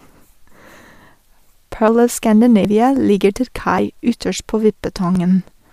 "Pearl of Scandinavia" ligger til kai ytterst på Vippetangen.